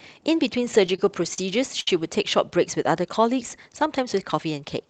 in between surgical procedures she would take short breaks with other colleagues sometimes with coffee and cake